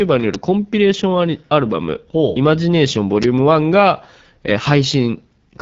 によるコンピレーションアルバム「イマジネーション Vol.1」が、えー、配信